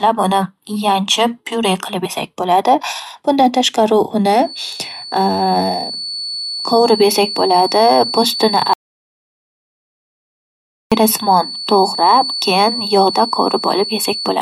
uni yanchib pyure qilib yesak bo'ladi. Bundan tashqari uni qovirib yesak bo'ladi. Postini doirasimon to'g'rab, keyin yog'da ko'rib olib yesak